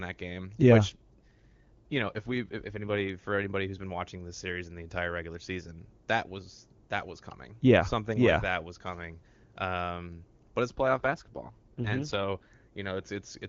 that game. Yeah. Which, you know, if we if anybody for anybody who's been watching this series in the entire regular season, that was that was coming. Yeah. Something yeah. like that was coming. Um, but it's playoff basketball, mm-hmm. and so you know it's it's it's